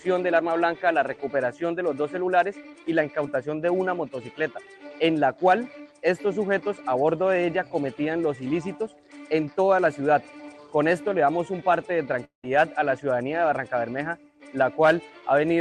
del arma blanca, la recuperación de los dos celulares y la incautación de una motocicleta, en la cual estos sujetos a bordo de ella cometían los ilícitos en toda la ciudad. Con esto le damos un parte de tranquilidad a la ciudadanía de Barranca Bermeja, la cual ha venido